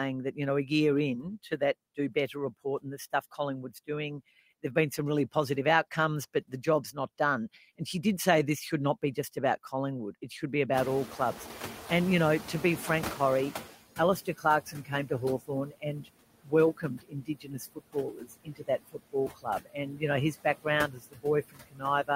saying that you know a year in to that do better report and the stuff Collingwood's doing, there've been some really positive outcomes, but the job's not done. And she did say this should not be just about Collingwood; it should be about all clubs. And you know, to be frank, Corrie, Alistair Clarkson came to Hawthorn and welcomed Indigenous footballers into that football club. And you know, his background as the boy from Kaniva,